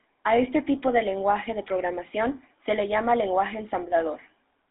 A este tipo de lenguaje de programación se le llama lenguaje ensamblador.